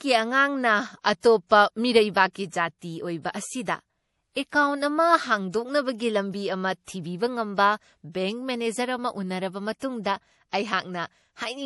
ꯑꯉꯥꯡꯅ ꯑꯇꯣꯞꯞ ꯃꯤꯔꯩꯕꯥꯛꯀꯤ ꯖꯥꯇꯤ ꯑꯣꯏꯕ ꯑꯁꯤꯗ ꯑꯦꯀꯥꯎꯟ ꯑꯃ ꯍꯥꯡꯗꯣꯛꯅꯕꯒꯤ ꯂꯝꯕꯤ ꯑꯃ ꯊꯤꯕꯤꯕ ꯉꯝꯕ ꯕꯦꯡꯛ ꯃꯦꯅꯦꯖꯔ ꯑꯃ ꯎꯅꯔꯕ ꯃꯇꯨꯡꯗ ꯑꯩꯍꯥꯛꯅ